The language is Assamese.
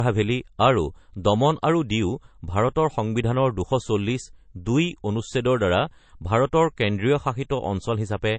হাভেলী আৰু দমন আৰু দিউ ভাৰতীয় সংবিধানৰ ২৪০ (২) অনুচ্ছেদৰ দ্বাৰা ভাৰতৰ কেন্দ্ৰীয় শাসিত অঞ্চল হিচাপে